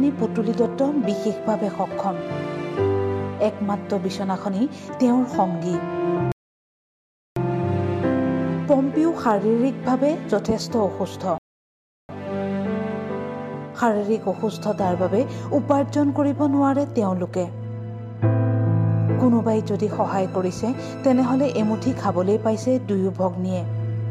পুতুলি দত্ত বিশেষভাৱে সক্ষম একমাত্ৰ বিচনাখনেই তেওঁৰ সংগীত পম্পিও শাৰীৰিকভাৱে যথেষ্ট অসুস্থ শাৰীৰিক অসুস্থতাৰ বাবে উপাৰ্জন কৰিব নোৱাৰে তেওঁলোকে কোনোবাই যদি সহায় কৰিছে তেনেহ'লে এমুঠি খাবলৈ পাইছে দুয়ো ভগ্নীয়ে